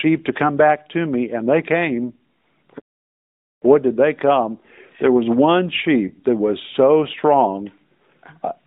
sheep to come back to me, and they came. What did they come? There was one sheep that was so strong, uh,